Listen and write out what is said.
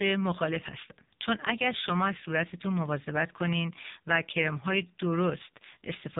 مخالف هستم چون اگر شما از صورتتون مواظبت کنین و کرم های درست استفاده